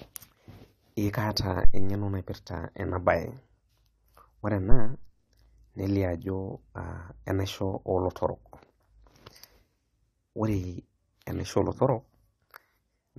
Ee kaata engeno naipirta enabae, ee ore ena na kelio ajo enaisho olotorok, ore enaisho olotorok